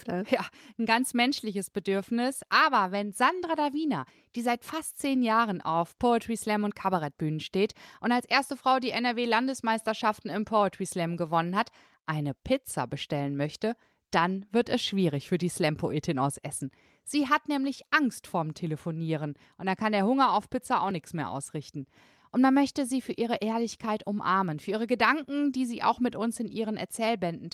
öfter. Ja, ein ganz menschliches Bedürfnis. Aber wenn Sandra Davina, die seit fast zehn Jahren auf Poetry Slam und Kabarettbühnen steht und als erste Frau die NRW-Landesmeisterschaften im Poetry Slam gewonnen hat, eine Pizza bestellen möchte, dann wird es schwierig für die Slam-Poetin aus Essen. Sie hat nämlich Angst vorm Telefonieren und da kann der Hunger auf Pizza auch nichts mehr ausrichten und man möchte sie für ihre Ehrlichkeit umarmen, für ihre Gedanken, die sie auch mit uns in ihren Erzählbänden